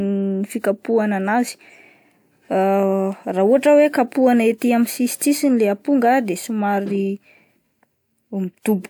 fikapohana anazy raha ohatra hoe kapohina ety amin'ny sisitsisiny ilay aponga ah de somary midoboka